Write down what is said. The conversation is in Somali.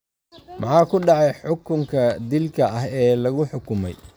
Maxaa ku dhacay xukunka dilka ah ee lagu xukumay?